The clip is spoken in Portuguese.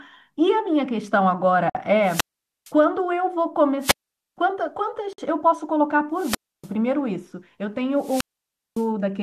E a minha questão agora é. Quando eu vou começar. quantas, quantas eu posso colocar por Primeiro, isso. Eu tenho daquele